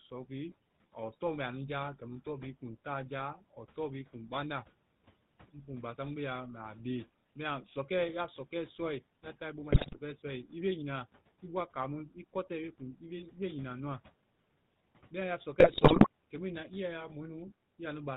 sɔ bi ɔɔ tɔ mu be anu jaa, kɛmu tɔ bi kuŋ ta jaa. tɔ be kuŋ banda. Ŋ kuŋ basaa mu bea, a amu mɛ a bea. Bɛma sɔkɛ! Ya sɔkɛ sɔe, ya taae bo mnandeɔ ya sɔkɛ sɔe, i be nyiina i bɔa kaamu, i kɔtɛ, i be kuŋ-i be nyiina nua. Bɛma ya sɔkɛ so kɛmu i na i yɛ ya mɔɛnu i ya nu